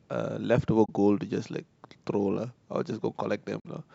uh leftover gold to just like throw lah I will just go collect them lah